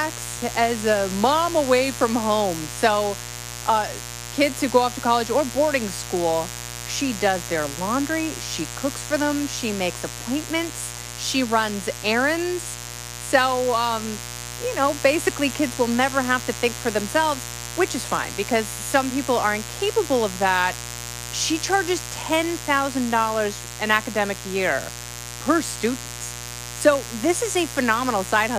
acts as a mom away from home. So, uh, kids who go off to college or boarding school. She does their laundry. She cooks for them. She makes appointments. She runs errands. So, um, you know, basically kids will never have to think for themselves, which is fine because some people are incapable of that. She charges $10,000 an academic year per student. So this is a phenomenal side